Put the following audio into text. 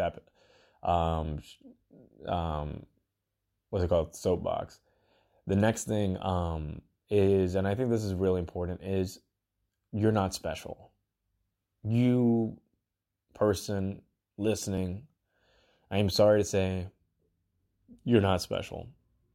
that um, um, what's it called soapbox the next thing um, is and i think this is really important is you're not special you person listening i am sorry to say you're not special